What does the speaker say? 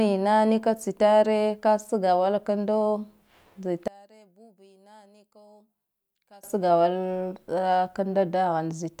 gunena nika tsitare ke sgawala kanda zitare bubina nika ka sgawala kanda dahane zitare,